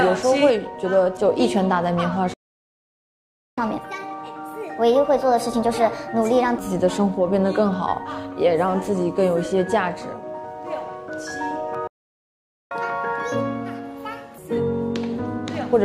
有时候会觉得就一拳打在棉花上面。三、四，唯一会做的事情就是努力让自己的生活变得更好，也让自己更有一些价值。六七，一、二、三、四、六，或